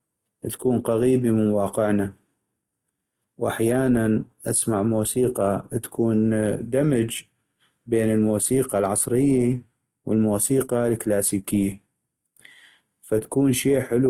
تكون قغيبي من واقعنا ، وأحياناً اسمع موسيقى تكون دمج بين الموسيقى العصريي والموسيقى الكلاسيكي فتكون شي حلو